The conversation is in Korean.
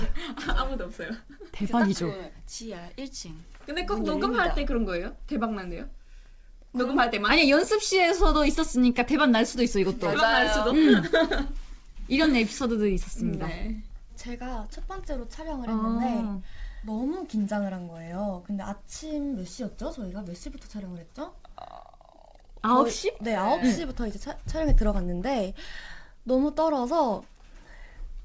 아무도 없어요. 대박이죠. 그 그 지하 1층. 근데 꼭 녹음할 때 그런 거예요? 대박 난대요? 녹음할 때만? 아니 연습실에서도 있었으니까 대박 날 수도 있어 이것도. 대박 날 수도. 음. 이런 에피소드도 있었습니다. 네. 제가 첫 번째로 촬영을 했는데 아. 긴장을 한 거예요. 근데 아침 몇 시였죠? 저희가 몇 시부터 촬영을 했죠? 9시? 네, 9시부터 이제 차, 촬영에 들어갔는데 너무 떨어서